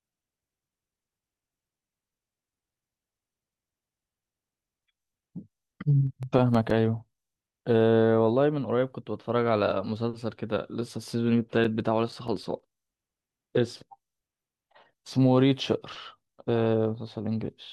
مم. فاهمك ايوه أه والله من قريب كنت بتفرج على مسلسل كده لسه السيزون التالت بتاعه لسه خلصان اسم اسمه ريتشر أه مسلسل انجليش